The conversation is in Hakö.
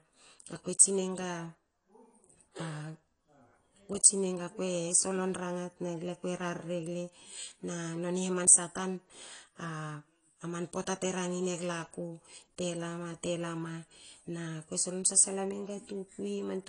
a kue tsinenga. ako tsinenga kue solon ranga tna gle. kue rarre gle na noni hamansa tan. a man pota te ragin e glaku te lama telama na ko solon sasala menga tukui man